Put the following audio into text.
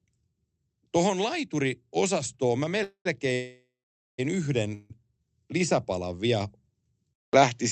tuohon laituriosastoon mä melkein yhden lisäpalan vielä lähtisin niin kuin halajaa.